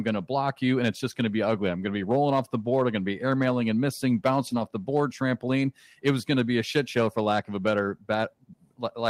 going to block you, and it's just going to be ugly. I'm going to be rolling off the board. I'm going to be airmailing and missing, bouncing off the board, trampoline. It was going to be a shit show, for lack of a better bat, lack